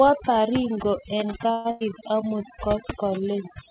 Baringo eng' karit amut koskoleny